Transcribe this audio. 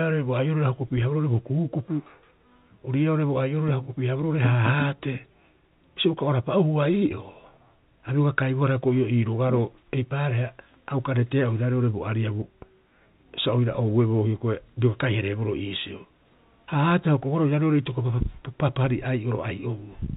oo'ore bo ai'orori a o hokopi'e- haaboroo bo kuukupu, ori ii'aa oo'ore bo ai'orori a o hokopi'e- haaboroo haahaate. Bisio uka o rapa'uhua ii'oo a bioga kaibohara hioko'i ii rogaroo, eipaareha a uka reteea oiraarei oo'ore bo ariabu sa oira oueboo hioko'i bioga kai- hareebnoroo iisio. Haahaate a hokobohara oiraarei oo'ore itokopa papari ai'oro ai'obuu